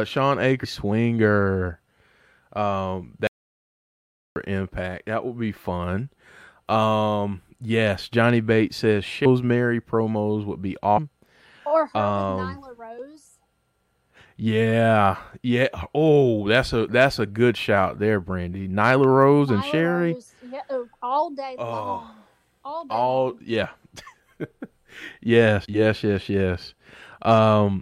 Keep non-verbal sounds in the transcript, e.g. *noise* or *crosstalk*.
Sean Aker Swinger. Um, that's for Impact. That would be fun. Um, yes, Johnny Bates says Sherri Rosemary promos would be awesome. Or her um, Nyla Rose. Yeah, yeah. Oh, that's a that's a good shout there, Brandy. Nyla Rose Nyla and Sherri. Rose yeah, oh, all day oh. long. All day. All long. yeah. *laughs* yes, yes, yes, yes. Um,